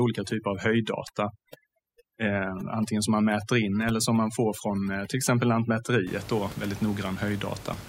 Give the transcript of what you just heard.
olika typer av höjddata. Eh, antingen som man mäter in eller som man får från eh, till exempel Lantmäteriet då, väldigt noggrann höjddata.